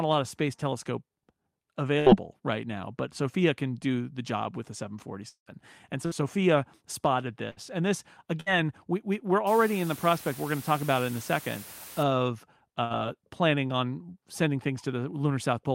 a lot of space telescope available right now, but SOFIA can do the job with the 747. And so SOFIA spotted this. And this, again, we, we, we're already in the prospect, we're going to talk about it in a second, of uh, planning on sending things to the lunar south pole